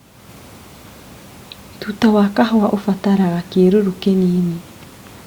Tuta wa kahũa ũbataraga kĩruru kĩnini.